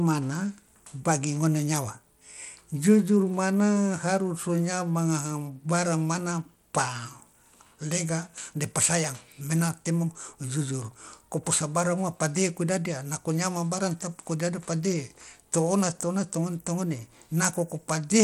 mana bagi ngone nyawa jujur mana harus o nyawa manga barang mana pa lega de pa sayang mena temo jujur nako posabarang wa padehe ko dadi nako nyawa manga barang padehe to ona to ona to ngone to ngone nako ko pa dehe